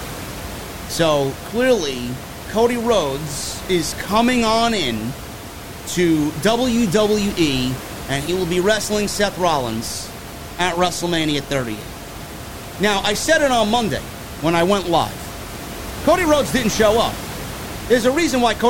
So clearly, Cody Rhodes is coming on in to WWE and he will be wrestling Seth Rollins at WrestleMania 38. Now, I said it on Monday when I went live. Cody Rhodes didn't show up. There's a reason why Cody